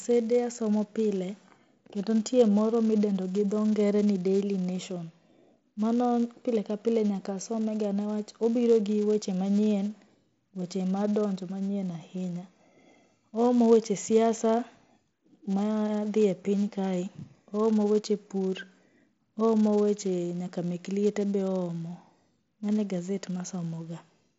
Gasede asomo pile, kendo nitie moro ma ideno gi dho ngere ni Daily nation, mano enpile ka pile nyaka asomega niwach obiro gi weche manyien, weche ma odonjo manyien ahinya, oomo weche siasa maa dhi e piny kae, oomo weche pur, oomo weche nyaka mek liete be oomo mano e gaset ma asomoga.